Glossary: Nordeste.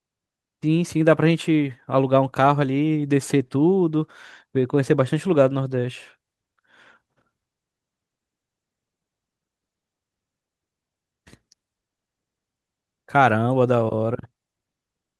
Sim, sim, dá pra gente alugar um carro ali, descer tudo, ver- conhecer bastante lugar do Nordeste. Caramba, da hora.